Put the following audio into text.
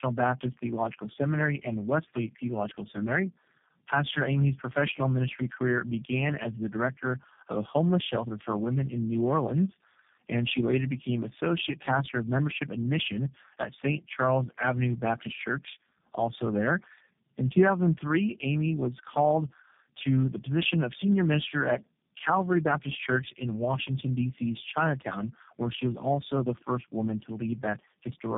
Baptist Theological Seminary, and Wesley Theological Seminary. Pastor Amy's professional ministry career began as the director of a homeless shelter for women in New Orleans and she later became associate pastor of membership and mission at St. Charles Avenue Baptist Church, also there. In 2003, Amy was called to the position of senior minister at Calvary Baptist Church in Washington, D.C.'s Chinatown, where she was also the first woman to lead that historic